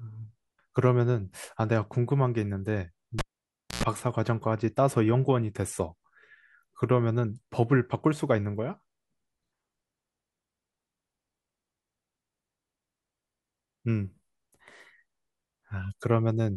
그러면은, 아, 내가 궁금한 게 있는데, 너가 박사 과정까지 따서 연구원이 됐어. 그러면은 법을 바꿀 수가 있는 거야? 음. 아, 그러면은